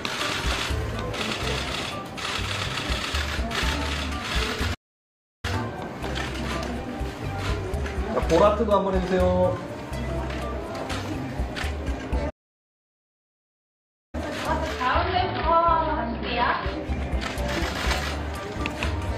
자, 보라트도 한번 해주세요. 가운데부터 하실게요.